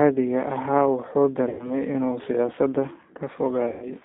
caadiga ahaa waxa uu dareemay in uu siyaasadda ka fogaaday.